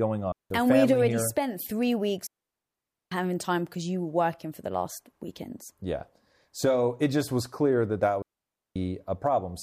going on. Either and we'd already here. spent three weeks having time because you were working for the last weekends. Yeah. So it just was clear that that be a problem.